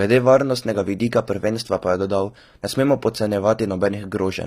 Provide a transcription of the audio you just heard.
Glede varnostnega vidika prvenstva pa je dodal: 'Ne smemo podcenjevati nobenih groženj.